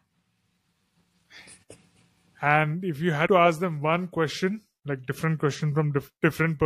And if you had to ask them one question, like different question from dif- different